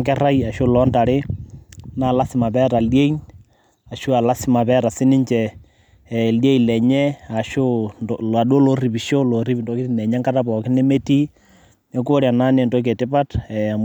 lonkerrai ashu lontare naa lasima peeta ildiein ashua lasima peeta sininche eh, ildiein lenye ashu iladuo lorripisho lorrip intokitin enye enkata pookin nemetii neeku ore ena naa entoki etipat e amu